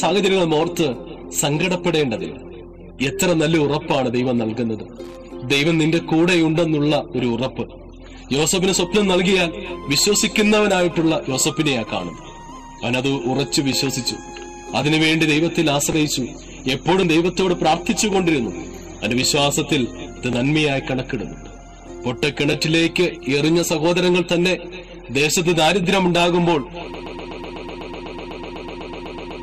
സാഹചര്യങ്ങളും ഓർത്ത് സങ്കടപ്പെടേണ്ടതില്ല എത്ര നല്ല ഉറപ്പാണ് ദൈവം നൽകുന്നത് ദൈവം നിന്റെ കൂടെയുണ്ടെന്നുള്ള ഒരു ഉറപ്പ് യോസഫിന് സ്വപ്നം നൽകിയാൽ വിശ്വസിക്കുന്നവനായിട്ടുള്ള യോസഫിനെയാ കാണുന്നത് അവനത് ഉറച്ചു വിശ്വസിച്ചു അതിനുവേണ്ടി ദൈവത്തിൽ ആശ്രയിച്ചു എപ്പോഴും ദൈവത്തോട് പ്രാർത്ഥിച്ചു കൊണ്ടിരുന്നു അനുവിശ്വാസത്തിൽ വിശ്വാസത്തിൽ ഇത് നന്മയായി കണക്കിടുന്നു പൊട്ടക്കിണറ്റിലേക്ക് എറിഞ്ഞ സഹോദരങ്ങൾ തന്നെ ദേശത്ത് ദാരിദ്ര്യമുണ്ടാകുമ്പോൾ